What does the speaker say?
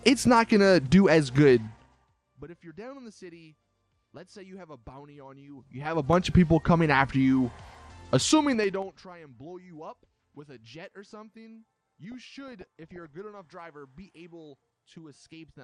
it's not going to do as good. But if you're down in the city, let's say you have a bounty on you, you have a bunch of people coming after you, assuming they don't try and blow you up with a jet or something, you should, if you're a good enough driver, be able to escape